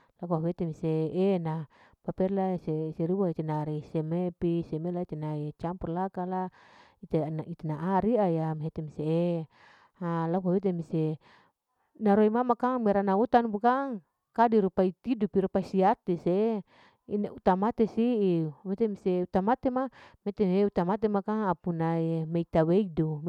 laku auhete mese e'ena, ina paperla siriwa, sinari seme pi seme itina'e campur laka la it-itenaa riya ya, hete mese ha laku auhete mese naroi mama kang merana hutanu bukang, kader rupae tidupu rupaesiates'e ina uta mate siu, uta mate ma kang apuna ameta weiudu,